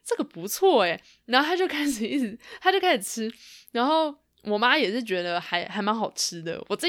这个不错诶，然后他就开始一直他就开始吃，然后我妈也是觉得还还蛮好吃的，我自